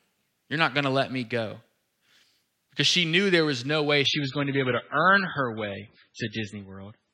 You're not going to let me go. Because she knew there was no way she was going to be able to earn her way to Disney World.